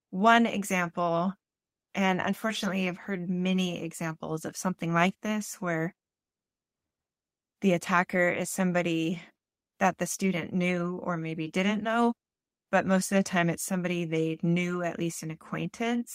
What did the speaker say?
one example, and unfortunately, I've heard many examples of something like this where the attacker is somebody that the student knew or maybe didn't know, but most of the time it's somebody they knew, at least an acquaintance.